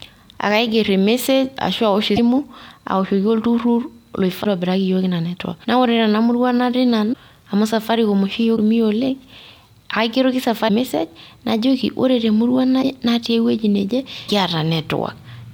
Akaigerr imessage ashu awosh esimu, awoshoki olturrur loifaa nitobiraki yiook ina netwak. Na ore tenamurua natii nanu, amu safaricom oshi yiook kintumia oleng', kaigeroki safaricom ormessage , najoki ore temurua naje natii ewueji neje, mikiata netwak.